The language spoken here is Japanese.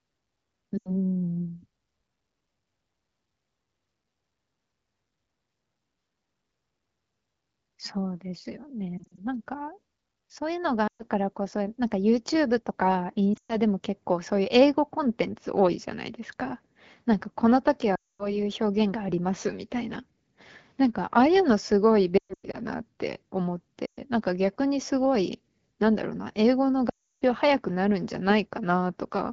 うん。そうですよね。なんか、そういうのがからこそ、なんか YouTube とかインスタでも結構そういう英語コンテンツ多いじゃないですか。なんかこの時はいう表現がありますみたいな。なんかああいうのすごい便利だなって思って、なんか逆にすごい、なんだろうな、英語の習早くなるんじゃないかなとか